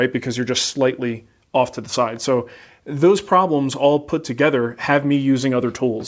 right? Because you're just slightly off to the side. So those problems all put together have me using other tools